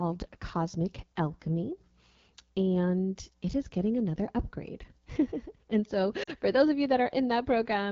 called Cosmic Alchemy, and it is getting another upgrade. and so, for those of you that are in that program,